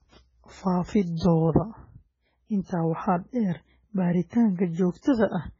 faafiddooda. Intaa waxaa dheer, baaritaanka joogtada ah